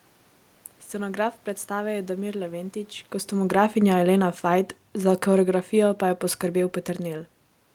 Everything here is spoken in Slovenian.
Scenograf predstave je Damir Leventić, kostumografinja Elena Fajt, za koreografijo pa je poskrbel Peternelj.